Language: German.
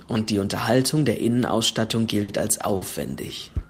und die Unterhaltung der Innenausstattung gilt als aufwendig.